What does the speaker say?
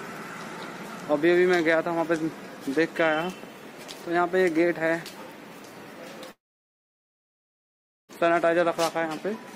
एक अभी अभी मैं गया था वहाँ पे देख के आया तो यहाँ पे ये गेट है सैनिटाइजर रख रखा है यहाँ पे